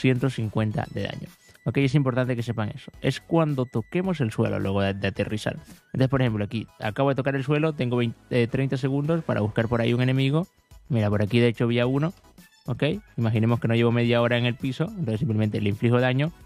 250 de daño. Ok, es importante que sepan eso. Es cuando toquemos el suelo luego de, aterrizar. Entonces, por ejemplo, aquí acabo de tocar el suelo, tengo 30 eh, segundos para buscar por ahí un enemigo. Mira, por aquí de hecho había uno. Ok, imaginemos que no llevo media hora en el piso, entonces simplemente le inflijo daño